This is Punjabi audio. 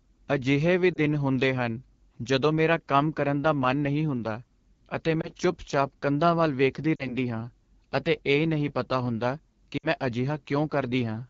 ਅਜਿਹੇ ਵੀ ਦਿਨ ਹੁੰਦੇ ਹਨ ਜਦੋਂ ਮੇਰਾ ਕੰਮ ਕਰਨ ਦਾ ਮਨ ਨਹੀਂ ਹੁੰਦਾ ਅਤੇ ਮੈਂ ਚੁੱਪਚਾਪ ਕੰਧਾਂ ਵੱਲ ਵੇਖਦੀ ਰਹਿੰਦੀ ਹਾਂ ਅਤੇ ਇਹ ਨਹੀਂ ਪਤਾ ਹੁੰਦਾ ਕਿ ਮੈਂ ਅਜਿਹਾ ਕਿਉਂ ਕਰਦੀ ਹਾਂ।